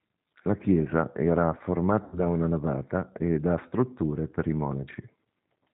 La chiesa era formata da una navata e da strutture per i monaci.